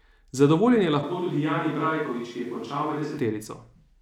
Zadovoljen je lahko tudi Jani Brajkovič, ki je končal med deseterico.